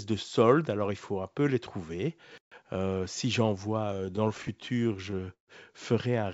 de soldes. Alors il faut un peu les trouver. Euh, si j'en vois euh, dans le futur, je ferai un